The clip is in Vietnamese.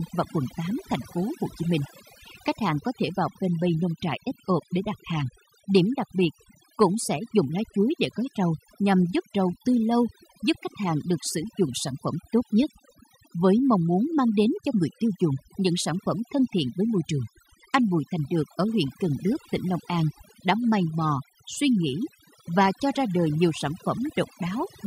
và quận 8, thành phố Hồ Chí Minh. Khách hàng có thể vào fanpage nông trại ít ộp để đặt hàng. Điểm đặc biệt cũng sẽ dùng lá chuối để gói rau nhằm giúp rau tươi lâu giúp khách hàng được sử dụng sản phẩm tốt nhất. Với mong muốn mang đến cho người tiêu dùng những sản phẩm thân thiện với môi trường, anh Bùi Thành Được ở huyện Cần Đước, tỉnh Long An đã mày mò, suy nghĩ và cho ra đời nhiều sản phẩm độc đáo